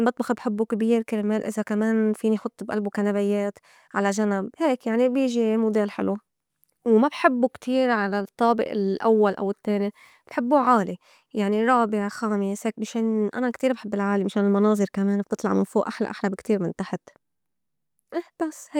المطبخ بحبّو كتير كرمال إذا كمان فيني حط بي ألبو كنبايات على جنب هيك يعني بيجي موديل حلو وما بحبّو كتير على الطّابئ الأوّل أو التّاني بحبّو عالي يعني رابع، خامس، هيك مشان أنا كتير بحب العالي مشان المناظر كمان بتطلع من فوء أحلى- أحلى بي كتير من تحت أي بس